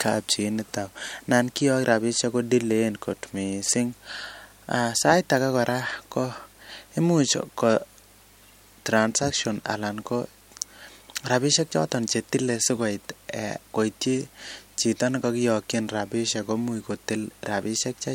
kapchi inito. Nan kiyok rabishek ko deyaen kot mising, sait age kora ko imuch ko transaction anan ko rabishek choton che tile asikoit koityi chito ne kogiyokin rabishek komuch kotil rabishek